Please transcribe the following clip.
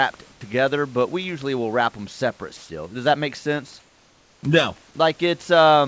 wrapped together, but we usually will wrap them separate still. Does that make sense? No. Like it's, um,